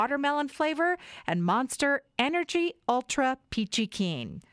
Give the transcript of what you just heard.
Watermelon Flavor and Monster Energy Ultra Peachy Keen.